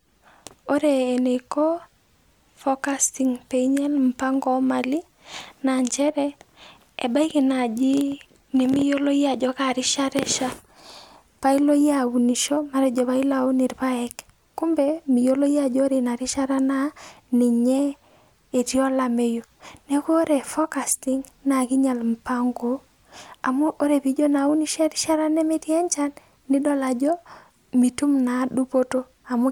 ore eneiko forecasting peinyel mpango ooomali naa nchere ebaiki najii nimiyiolo iyie ajoo kaa rishata esha nilo iyie aunisho matejo paa ilo aun ilpaek kumbe miyiolo iyie ajo ore ina rishata naa ninye etii olameyu neeku ore forecasting naa keinyel mpango ore tenijoo naa aunisho erishata nemetii enchan nidol ajo mituum naa dupoto amu